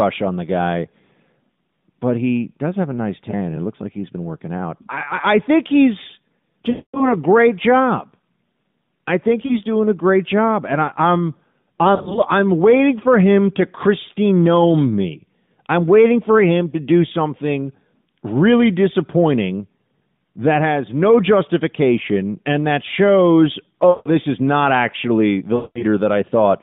crush on the guy, but he does have a nice tan. It looks like he's been working out. I I think he's just a great job. I think he's doing a great job, and I, am I'm, I'm I'm waiting for him to Christy me. I'm waiting for him to do something really disappointing that has no justification and that shows, oh, this is not actually the leader that I thought